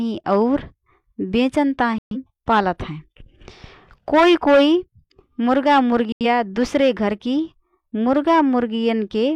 और बेचन ताहिँ पालत हएँ । कोइ कोइ मुर्गा मुर्गिया दुसरे घरकी मुर्गा मुर्गियनके